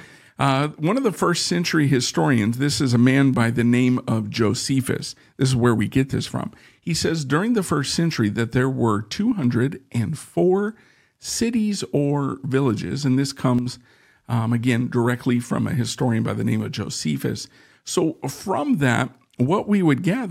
Uh, one of the first century historians, this is a man by the name of Josephus. This is where we get this from. He says during the first century that there were 204 cities or villages, and this comes um, again directly from a historian by the name of Josephus. So, from that, what we would gather